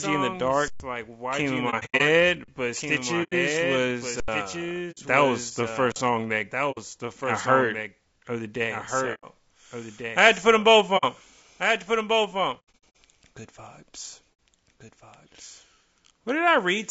songs, like YG in the Dark, came in my head, but Stitches was, uh, that was the first song that I heard of the day. So I had to put them both on. Good vibes. What did I read